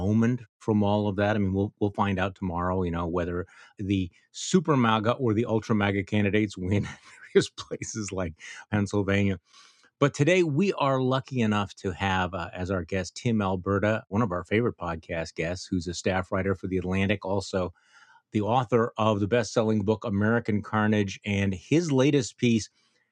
moment from all of that. I mean, we'll, we'll find out tomorrow, you know, whether the super MAGA or the ultra MAGA candidates win various places like Pennsylvania. But today we are lucky enough to have uh, as our guest Tim Alberta, one of our favorite podcast guests, who's a staff writer for The Atlantic, also the author of the best selling book American Carnage and his latest piece,